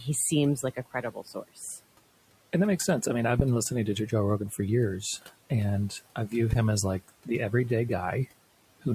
he seems like a credible source. And that makes sense. I mean, I've been listening to Joe Rogan for years, and I view him as like the everyday guy who